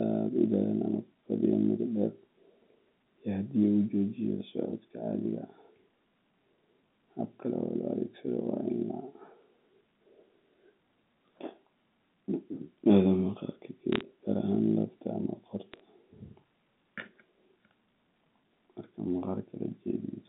aad u daallan ama fadhiya muddo dheer, iyo haddii uu joojiyo socodka caadiga ah. Hab kale oo la adeegsado waa in la baadho maqaarka geela, gaar ahaan laabta ama qoorta. Marka maqaarka la jeediyo